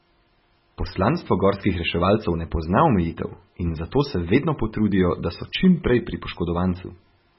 Poslanstvo gorskih reševalcev ne pozna omejitev in zato se vedno potrudijo, da so čim prej pri poškodovancu.